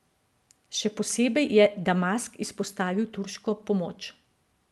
Še posebej je Damask izpostavil turško pomoč.